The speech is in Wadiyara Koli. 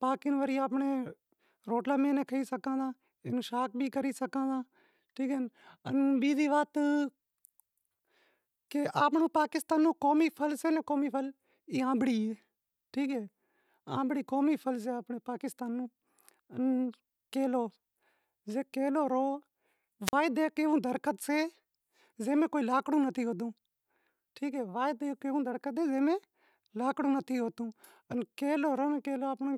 روٹلے ماہ کھئی شگاں تا، شاگ بھی کری سگھاں تا، بیزی وات کہ آپنڑو پاکستان نو قومی پھل سے ناں پھل ای آنبڑی اے، ٹھیک اے، قومی پھل سے آنپڑو پاکستان نوں کیلو زے کیلو رو واحد او درخت سے زے ماں لاکڑو نتھی ٹھیک اے، واحد ایوو درخت سے زے مایں لاکڑو نتھی ہوتو۔